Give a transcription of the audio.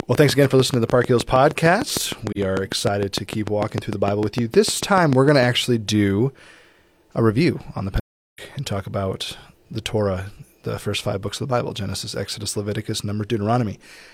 Well, thanks again for listening to the Park Hills podcast. We are excited to keep walking through the Bible with you. This time, we're going to actually do a review on the and talk about the Torah, the first five books of the Bible Genesis, Exodus, Leviticus, Numbers, Deuteronomy.